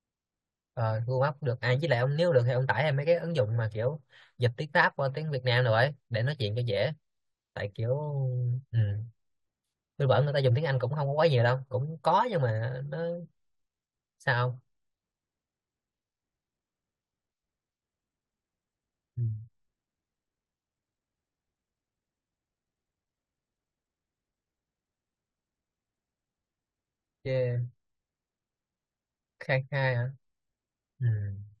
ờ, Google Maps được à với lại ông nếu được thì ông tải thêm mấy cái ứng dụng mà kiểu dịch tiếng Pháp qua tiếng Việt Nam rồi để nói chuyện cho dễ tại kiểu ừ. tôi bảo người ta dùng tiếng Anh cũng không có quá nhiều đâu cũng có nhưng mà nó sao không? ừ. yeah. khai khai hả ừ.